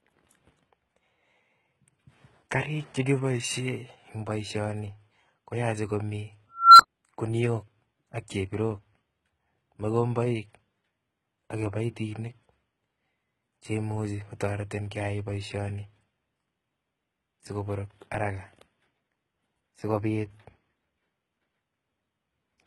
Karik che kiboishe eng' boishoni koyache komi kuniok ak chebirok, mugomboik ak kibaitinik che imuchi kotoretin keyoe boisioni sikoborok haraka sikobiit